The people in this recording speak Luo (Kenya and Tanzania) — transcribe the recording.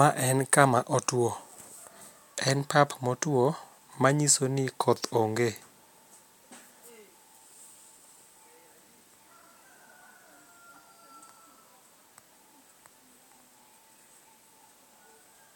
Ma en kama otwo. En pap ma otwo ma nyiso ni koth onge.